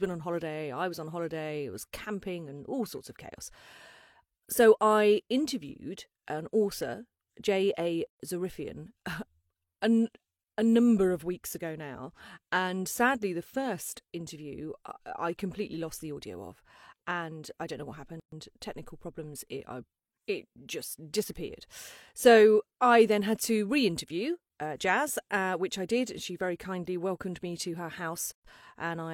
been on holiday, I was on holiday, it was camping, and all sorts of chaos. So, I interviewed an author, J.A. Zarifian, an, a number of weeks ago now, and sadly, the first interview I completely lost the audio of and I don't know what happened. Technical problems. It, I it just disappeared. So I then had to re interview uh, Jaz, uh, which I did. She very kindly welcomed me to her house and I